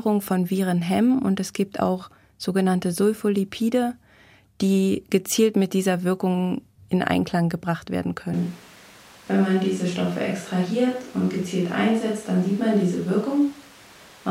von Viren hemmen und es gibt auch sogenannte Sulfolipide, die gezielt mit dieser Wirkung in Einklang gebracht werden können. Wenn man diese Stoffe extrahiert und gezielt einsetzt, dann sieht man diese Wirkung. Man